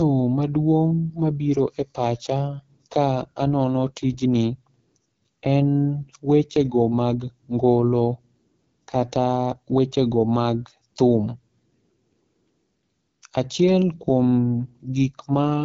maduong' mabiro e pacha ka anono tijni en wechego mag ngolo kata wechego mag thum. Achiel kuom gik ma